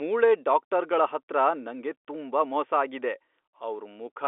ಮೂಳೆ ಡಾಕ್ಟರ್ಗಳ್ಹತ್ರ ನಂಗೆ ತುಂಬಾ ಮೋಸ ಆಗಿದೆ, ಅವ್ರ್ ಮುಖ